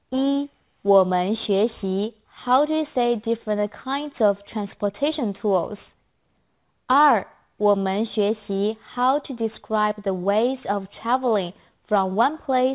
一，我们学习 how to say different kinds of transportation tools。二。我们学习 how to describe the ways of traveling from one place